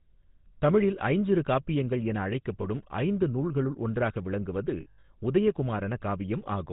தமிழில் ஐஞ்சிறு காப்பியங்கள் என அழைக்கப்படும் ஐந்து நூல்களுள் ஒன்றாக விளங்குவது உதய குமாரன காவியம் ஆகும்.